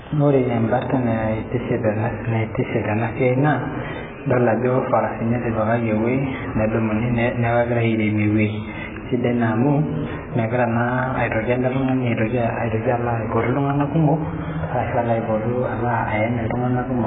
Ore embarta naitiship na idolita ajo farasini etipikai na kegira airemie ewoi sidai amu megira na aitoki eletungani